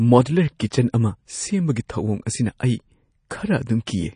Modular kitchen ꯑꯃ ꯁꯦꯝꯕꯒꯤ ꯊꯧꯑꯣꯡ ꯑꯁꯤꯅ ꯑꯩ ꯈꯔ ꯑꯗꯨꯝ ꯀꯤꯌꯦ ꯫